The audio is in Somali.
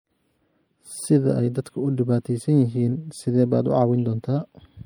sida ay dadku u dhibaataysan yihiin sidee baad u caawin doontaa